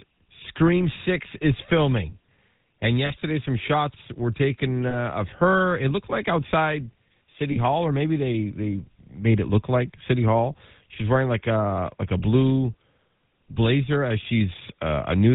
Scream 6 is filming. And yesterday some shots were taken uh, of her. It looked like outside City Hall or maybe they they made it look like City Hall. She's wearing like a like a blue Blazer as she's uh, a news